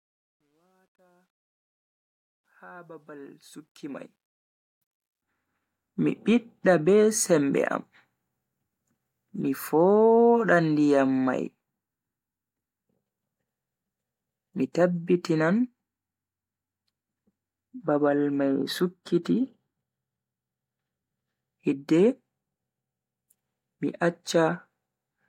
mi wata ha babal sukki mai, mi bidda be sembe am, mi fooda ndiyam mai. Mi tabbitinan babal mai sukkiti hidde mi accha